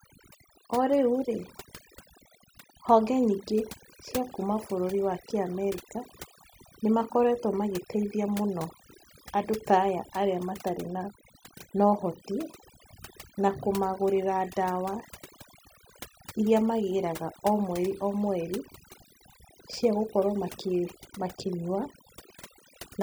Ho rĩũ-rĩ, honge nyingĩ cia kuuma bũrũri wa Kĩamerika nĩmakoretwo magĩteithia mũno andũ taya arĩ matarĩ na ũhoti, na kũmagũrĩra ndawa irĩa magĩraga o mweri o mweri cia gũkorwo makĩnyua, na